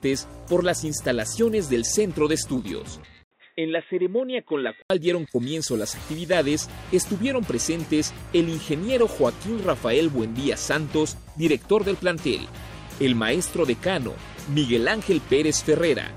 por las instalaciones del centro de estudios. En la ceremonia con la cual dieron comienzo las actividades, estuvieron presentes el ingeniero Joaquín Rafael Buendía Santos, director del plantel, el maestro decano, Miguel Ángel Pérez Ferrera,